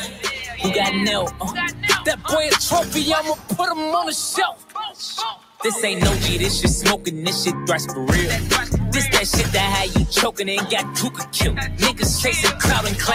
Who got nail? Uh, that boy a trophy, I'ma put him on the shelf. This ain't no G, this shit smoking, this shit thrash for real. This that shit that had you choking and got Tooka killed. Niggas chasing clout and